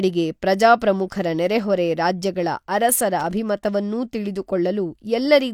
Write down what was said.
ಪ್ರಜಾಪ್ರಮುಖರ ನೆರೆಹೊರೆ ರಾಜ್ಯಗಳ ಅರಸರ ಅಭಿಮತವನ್ನೂ ತಿಳಿದುಕೊಳ್ಳಲು